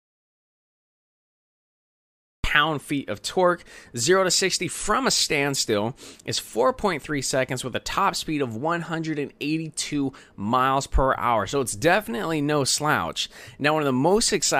pound feet of torque. 0 to 60 from a standstill is 4.3 seconds with a top speed of 182 miles per hour. So it's definitely no slouch. Now, one of the most exciting